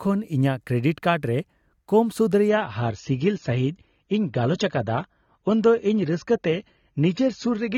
ᱡᱚᱠᱷᱚᱱ ᱤᱧᱟᱹᱜ credit card ᱨᱮ ᱠᱚᱢ ᱥᱩᱫᱷ ᱨᱮᱭᱟᱜ ᱦᱟᱨ ᱥᱤᱜᱤᱞ ᱥᱟᱹᱦᱤᱡ ᱤᱧ ᱜᱟᱞᱚᱪ ᱟᱠᱟᱫᱟ ᱩᱱᱫᱚ ᱤᱧ ᱨᱟᱹᱥᱠᱟᱹᱛᱮ ᱱᱤᱡᱮᱨ ᱥᱩᱨ ᱨᱮᱜᱤᱧ